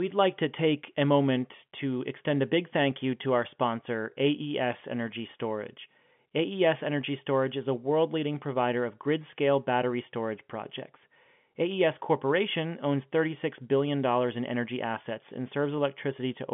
We'd like to take a moment to extend a big thank you to our sponsor, AES Energy Storage. AES Energy Storage is a world leading provider of grid scale battery storage projects. AES Corporation owns $36 billion in energy assets and serves electricity to